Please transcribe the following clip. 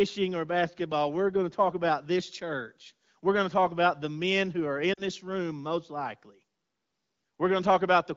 fishing or basketball. We're going to talk about this church we're going to talk about the men who are in this room most likely. We're going to talk about the